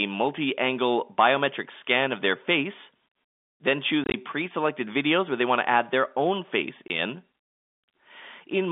multi angle biometric scan of their face, then choose a pre selected videos where they want to add their own face in. In